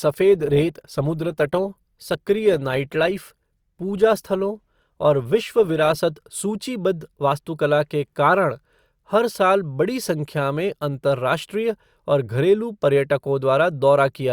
सफ़ेद रेत समुद्र तटों, सक्रिय नाइटलाइफ़, पूजा स्थलों और विश्व विरासत सूचीबद्ध वास्तुकला के कारण हर साल बड़ी संख्या में अंतरराष्ट्रीय और घरेलू पर्यटकों द्वारा दौरा किया